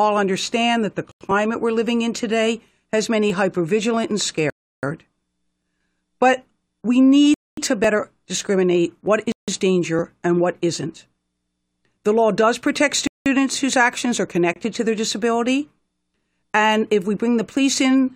all understand that the climate we're living in today has many hypervigilant and scared. But we need to better discriminate what is danger and what isn't. The law does protect students whose actions are connected to their disability. And if we bring the police in